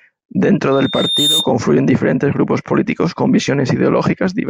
Dentro del partido confluyen diferentes grupos políticos con visiones ideológicas